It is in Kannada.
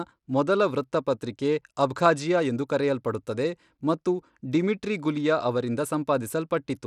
ಮೊದಲ ವೃತ್ತಪತ್ರಿಕೆ ಅಬ್ಖಾಜಿಯಾ ಎಂದು ಕರೆಯಲ್ಪಡುತ್ತದೆ ಮತ್ತು ಡಿಮಿಟ್ರಿ ಗುಲಿಯಾ ಅವರಿಂದ ಸಂಪಾದಿಸಲ್ಪಟ್ಟಿತು